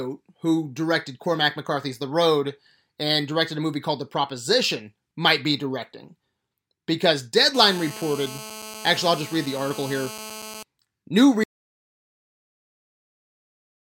who directed Cormac McCarthy's The Road and directed a movie called The Proposition, might be directing. Because Deadline reported, actually, I'll just read the article here. New